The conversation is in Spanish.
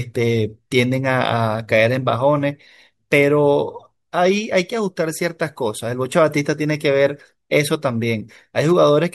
este, tienden a, a caer en bajones, pero ahí hay que ajustar ciertas cosas. El Bocha Batista tiene que ver eso también. Hay jugadores